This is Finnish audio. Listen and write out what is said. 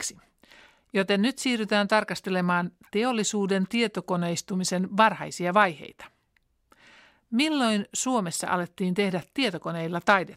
Joten nyt siirrytään tarkastelemaan teollisuuden tietokoneistumisen varhaisia vaiheita. Milloin Suomessa alettiin tehdä tietokoneilla taidetta?